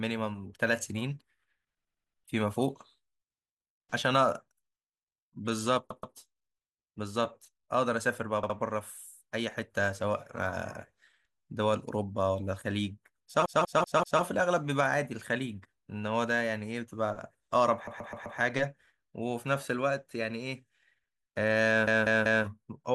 مينيمم ثلاث سنين فيما فوق عشان أ- بالظبط بالظبط اقدر اسافر بقى بره في اي حته سواء آه، دول اوروبا ولا الخليج سواء في الاغلب بيبقى عادي الخليج ان هو ده يعني ايه بتبقى اقرب حاجه وفي نفس الوقت يعني ايه آه هو